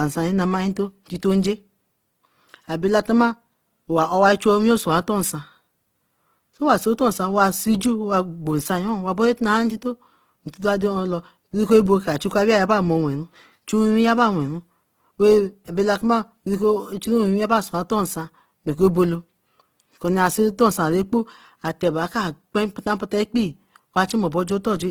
nsan ra nama ntito, ntito nje abele tama owa ore wa chuen owiyo toan otor nsan. Towa see otor nsan owa see ju wa gbo nsanyor wa bare kparan ntito. Ntito de or loo, oku abo kra chu oku awee ya ba wen moru, chu wiwi eba wenru. Abala kuma churi wiwi ba chua otor nsan oku obolo kone a se oton nsan ekpo ateh bra kaha akpen mpata mpata ekpee a chomobo jor otor ju